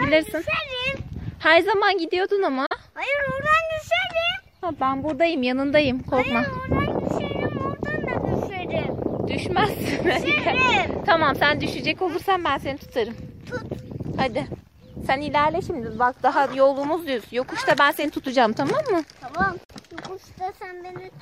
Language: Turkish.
Gidebilirsin. Her zaman gidiyordun ama. Hayır oradan düşerim. Ha, ben buradayım yanındayım korkma. Hayır oradan düşerim oradan da düşerim. Düşmez. Düşerim. tamam sen düşecek olursan ben seni tutarım. Tut. Hadi. Sen ilerle şimdi bak daha yolumuz düz. Yokuşta ben seni tutacağım tamam mı? Tamam. Yokuşta sen beni